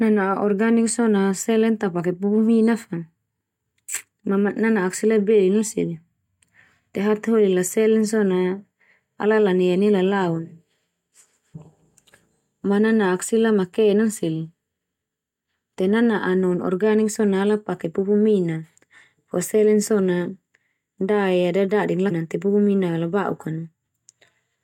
Nana'a organik so na selen ta pake pupu mina fa. Nana'ak sila belin nan seli te hataholi la selen so na ala lanea neulalaun. Ma nana'ak sila maken nan seli. Te nana'a non organik so na ala pake pupu mina fo selen so na dae a dadadin lakonan te pupu mina la ba'uk ka na.